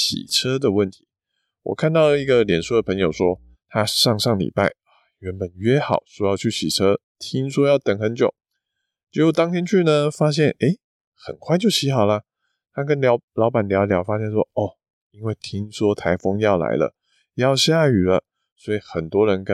洗车的问题。我看到一个脸书的朋友说，他上上礼拜原本约好说要去洗车，听说要等很久，结果当天去呢，发现哎，很快就洗好了。他跟聊老板聊聊，发现说哦，因为听说台风要来了，要下雨了，所以很多人干